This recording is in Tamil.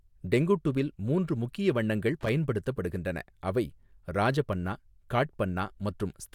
டெங்குட்டுவில், மூன்று முக்கிய வண்ணங்கள் பயன்படுத்தப்படுகின்றன. அவை, ராஜபன்னா, காட்பன்னா மற்றும்